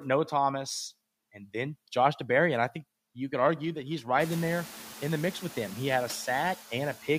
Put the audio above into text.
Noah Thomas, and then Josh DeBerry. And I think you could argue that he's right in there in the mix with them. He had a sack and a pick